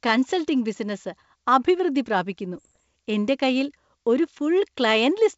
consulting business അഭിവൃദ്ധി പ്രാപിക്കുന്നു, എന്‍റെ കൈയിൽ ഒരു ഫുൾ ക്ലയന്‍റ് ലിസ്റ്റ്